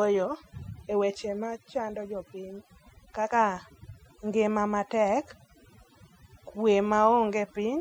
wuoyo e weche machando jopiny. Kaka ngima matek, kwe maonge e piny,